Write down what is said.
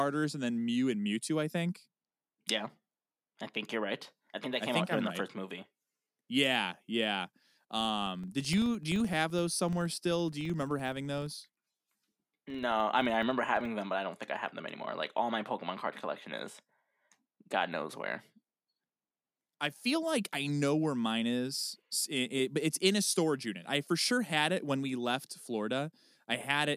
starters and then Mew and Mewtwo, I think. Yeah. I think you're right. I think that came think out in the first movie. Yeah, yeah. Um, did you do you have those somewhere still? Do you remember having those? No, I mean I remember having them, but I don't think I have them anymore. Like all my Pokemon card collection is God knows where. I feel like I know where mine is. It, it, it's in a storage unit. I for sure had it when we left Florida. I had it